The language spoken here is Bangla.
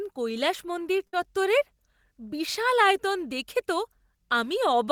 কৈলাস মন্দির চত্বরের বিশাল আয়তন দেখে তো আমি